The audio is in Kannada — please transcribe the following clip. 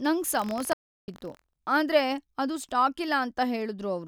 ನಂಗ್ ಸಮೋಸ ಬೇಕಿತ್ತು, ಆದ್ರೆ ಅದು ಸ್ಟಾಕಿಲ್ಲ ಅಂತ ಹೇಳುದ್ರು